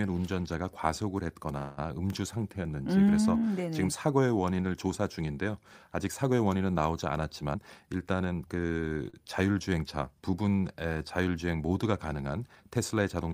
운전자가 과속을 했거나 음주 상태였는지 음, 그래서 네네. 지금 사고의 원인을 조사 중인데요. 아직 사고의 원인은 나오지 않았지만 일단은 그 자율주행차 부분의 자율주행 모두가 가능한 테슬라의 자동차가